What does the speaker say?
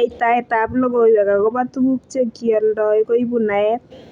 Leitaetab logoiwek agobo tuguk che kialdoi koibu naet